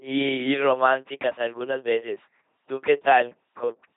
y, y románticas algunas veces. ¿Tú qué tal? Co-